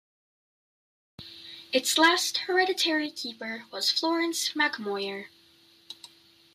Its last hereditary keeper was Florence MacMoyer.